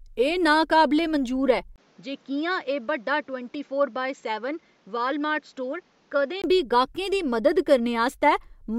एह् नाकाबले मंजूर ऐ जे कि'यां एह् बड्डा twenty four by seven Walmart store कदें बी गाह्कें दी मदद करने आस्तै